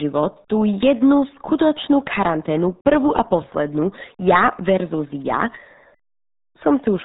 život, tú jednu skutočnú karanténu, prvú a poslednú, ja versus ja, som si už